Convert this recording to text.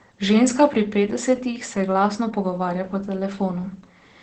Ženska pri petdesetih se glasno pogovarja po telefonu.